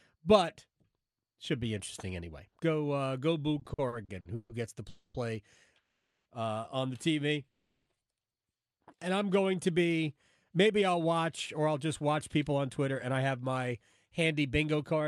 but should be interesting anyway. Go, uh, go Boo Corrigan, who gets to play uh, on the TV. And I'm going to be, maybe I'll watch or I'll just watch people on Twitter and I have my handy bingo card